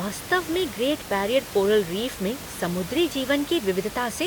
वास्तव में Great Barrier coral reef में समुद्री जीवन की विविधता से